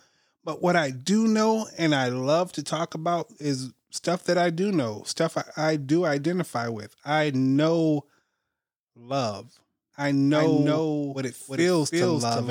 But what I do know and I love to talk about is stuff that I do know, stuff I, I do identify with. I know love. I know what it feels to love